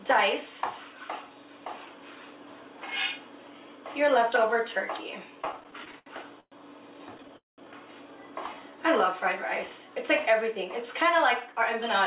dice, your leftover turkey. I love fried rice. It's like everything. It's kind of like our empanadas.